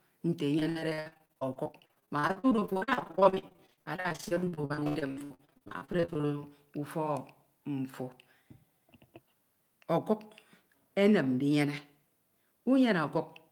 otu do ofa ada okuk emi ada esie mkpo abena idem ma efuri efuri ufọk mfo. Ọkuk ẹnem ndinyene. unyene ọkuk